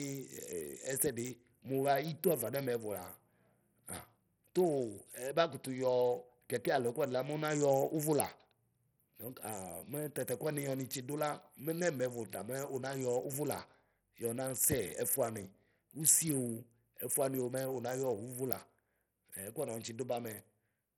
e ɛsɛ di, muɣa itiova nɛmɛ ɛvɔla a tuu ɛba kutu yɔɔ kɛkɛ alo ɛkuani la, munayɔ uvu la. Dɔŋkaa nɛ tɛtɛkuani ɔnitsidu la mɛmɛ mɛvʋ ta mɛ unayɔ uvu la yɔnasɛ ɛfuani. Usi o ɛfuani o mɛ unayɔ uvu la. Ɛ ɛkuɛdi ɔnitsidu bamɛ.